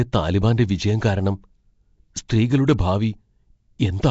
താലിബാന്റെ വിജയം കാരണം സ്ത്രീകളുടെ ഭാവി